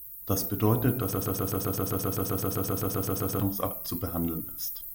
Das bedeutet, dass Verwaltungsakt zu behandeln ist.